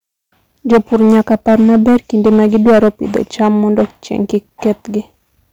Jopur nyaka par maber kinde ma gidwaro pidho cham mondo chieng' kik kethgi.